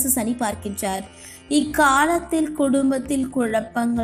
சனி பார்க்கின்றார் இக்காலத்தில் குடும்பத்தில் குழப்பங்கள்